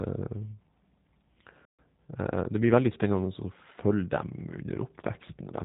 Det blir veldig spennende å følge dem under oppveksten,